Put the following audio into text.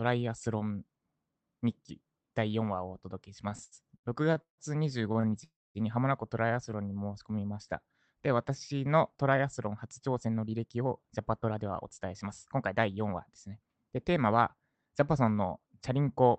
ライアスロン日記第4話をお届けします。6月25日に浜名湖トライアスロンに申し込みました。で、私のトライアスロン初挑戦の履歴をジャパトラではお伝えします。今回第4話ですね。で、テーマは、ジャパソンのチャリンコ、